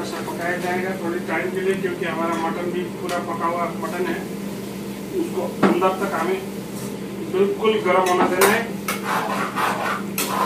सा पकाया जाएगा थोड़ी टाइम के लिए क्योंकि हमारा मटन भी पूरा पका हुआ मटन है उसको अंदर तक हमें बिल्कुल गर्म होना देना है